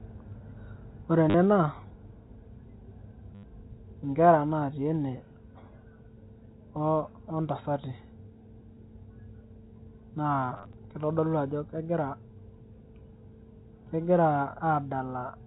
ore ena naa inkera natii ene o ntasati naa kitodolu ajo kegira aadala